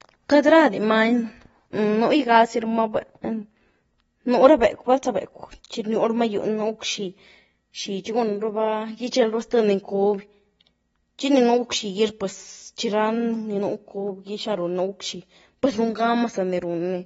Queity radi manyní, nuúigazimaa buen, nuú ra becw, balza becw chi nuúrumaa yuú ni nú guc'xi xi, chi gunruba, gyiechelyruba zté ni ncúby chi ni nú guc'xi gí pues chi ran ni nú ncúby xina run ni nu guc'xi pues rungamma zani run ni,